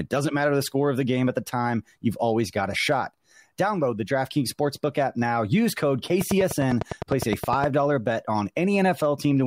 it doesn't matter the score of the game at the time. You've always got a shot. Download the DraftKings Sportsbook app now. Use code KCSN. Place a $5 bet on any NFL team to